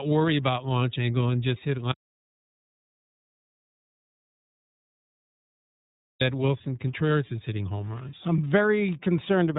worry about launch angle and just hit line that Willson Contreras is hitting home runs. I'm very concerned